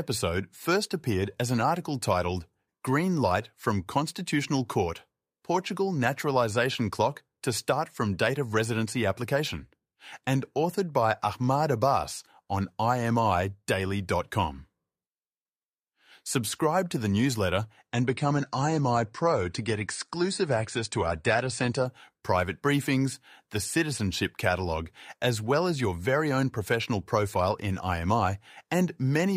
episode first appeared as an article titled Green Light from Constitutional Court Portugal Naturalisation Clock to Start from Date of Residency Application, and authored by Ahmad Abbas on imidaily.com subscribe to the newsletter, and become an IMI Pro to get exclusive access to our data center, private briefings, the citizenship catalog, as well as your very own professional profile in IMI, and many